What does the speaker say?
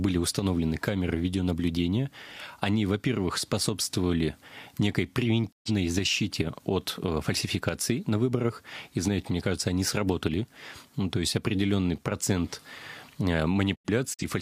были установлены камеры видеонаблюдения. Они, во-первых, способствовали некой превентивной защите от э, фальсификаций на выборах. И, знаете, мне кажется, они сработали. Ну, то есть определенный процент Э, манипуляции и